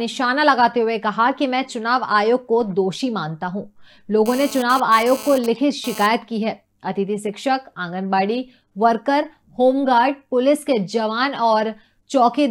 निशाना लगाते हुए कहा कि मैं चुनाव आयोग को दोषी मानता हूं। लोगों ने चुनाव आयोग को लिखित शिकायत की है अतिथि शिक्षक आंगनबाड़ी वर्कर होमगार्ड पुलिस के जवान और चौकीदारों